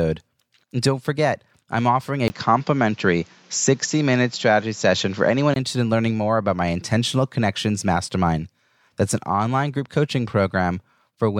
And don't forget, I'm offering a complimentary 60 minute strategy session for anyone interested in learning more about my Intentional Connections Mastermind. That's an online group coaching program for